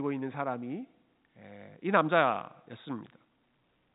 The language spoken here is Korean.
있는 사람이 이 남자였습니다.